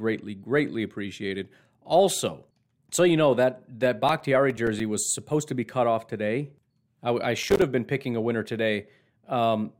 greatly, greatly appreciated. Also, so you know that that Bakhtiari jersey was supposed to be cut off today. I, I should have been picking a winner today. Um,